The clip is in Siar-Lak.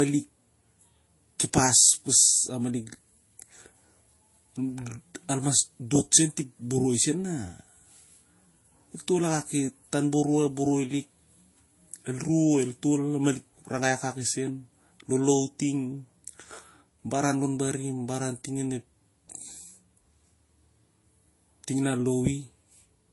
malik kepas pas malik al mas dot sen ti boroi a boroi lik tan boroi ol ru o el tol a malik ra gai akak i sen lolow ting baran lon barim barau ting anep ting na low i